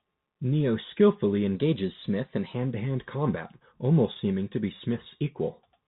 Neo skillfully engages Smith in hand-to-hand combat, almost seeming to be Smith's equal.